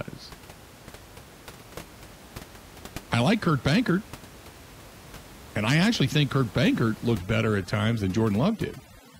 does? I like Kurt Benkert. And I actually think Kurt Benkert looked better at times than Jordan Love did,